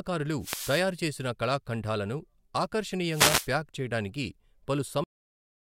కళకారులు తయారు చేసిన కళఖండాలను ఆకర్షణీయంగా ప్యాక్ చేయడానికిగా పలు